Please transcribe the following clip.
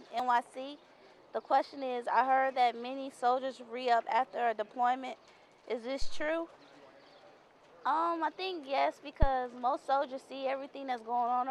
NYC. The question is, I heard that many soldiers re-up after a deployment. Is this true? Um, I think yes, because most soldiers see everything that's going on